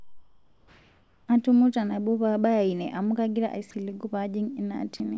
'Atumuta nabo pabaya ine amu kagira asiligu pajing inatini.